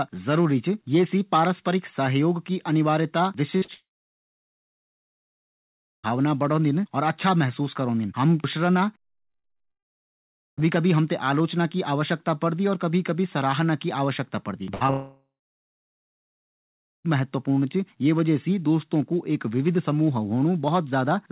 जरूरी च। ये सी पारस्परिक सहयोग की अनिवार्यता, विशिष्टता भावना बढोंदिन। और सुरक्षा महसूस करोंदिन। हम खुश रंदा। कभी कभी हम थें आलोचना की आवश्यकता पड़दी। कभी कभी सराहना की आवश्यकता पड़दी। भावनात्मक महत्वपूर्ण च। ये वजह सी दोस्तों कू एक विविध समूह होणु